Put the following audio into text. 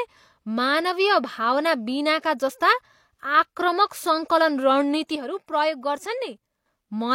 मानवीय भावना बिनाका जस्ता आक्रामक सङ्कलन रणनीतिहरू प्रयोग गर्छन् नि